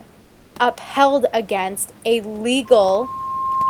upheld against a legal uh,